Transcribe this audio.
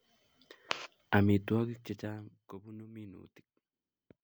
Amitwogik chechang kobunu minutik